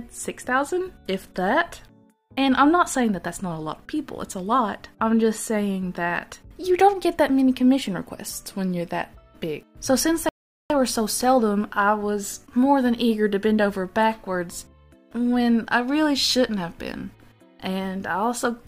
6,000, if that. And I'm not saying that that's not a lot of people, it's a lot. I'm just saying that you don't get that many commission requests when you're that big. So since they were so seldom, I was more than eager to bend over backwards when I really shouldn't have been. And I also